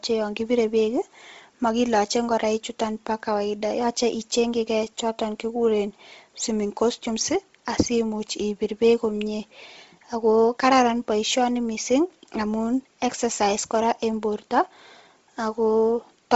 en yoon kibire beek, mokiloche ing'oroichuton boo kawaida yoche ichengyike choton kikuren swimming costumes asimuch ibir beek komie ak ko kararan boishoni mising amun exercise kora en borto amun